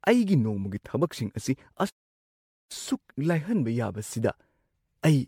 ꯑꯩꯒꯤ ꯅꯣꯡꯃꯒꯤ ꯊꯕꯛꯁꯤꯡ ꯑꯁꯤ ꯑꯁꯨꯛ ꯂꯥꯏꯍꯟꯕ ꯌꯥꯕꯁꯤꯗ ꯑꯩ